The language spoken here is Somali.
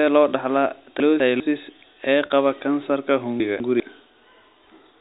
loo dhaxlaa Tylosis ee qaba kansarka hunguriga?